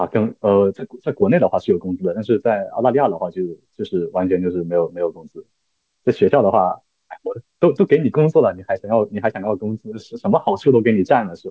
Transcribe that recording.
跟呃，在在国内的话是有工资的，但是在澳大利亚的话就就是完全就是没有没有工资。在学校的话，哎我都都给你工作了，你还想要你还想要工资，是什么好处都给你占了是